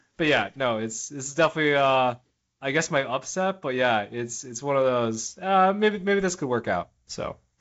but yeah, no, it's it's definitely uh, I guess my upset, but yeah, it's it's one of those uh, maybe maybe this could work out. So,